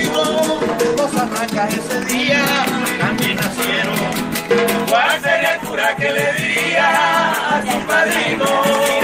ese día también nacieron. ¿Cuál sería el cura que le diría a su padrino?